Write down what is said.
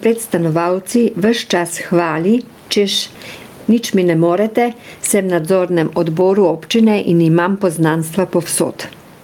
pred stanovalci ves čas hvali, češ, nič mi ne morete, sem v nadzornem odboru občine in imam poznanstva povsod.